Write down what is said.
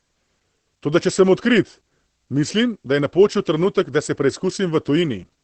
Toda če sem odkrit, mislim, da je napočil trenutek, da se preizkusim v tujini.